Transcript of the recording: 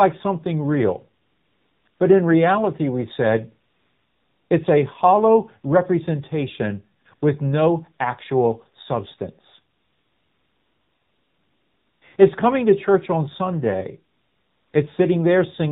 like something real, but in reality, we said, it's a hollow representation with no actual substance. It's coming to church on Sunday. It's sitting there singing